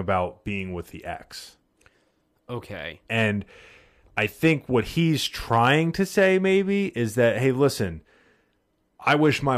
about being with the ex. Okay. And I think what he's trying to say maybe is that hey, listen, I wish my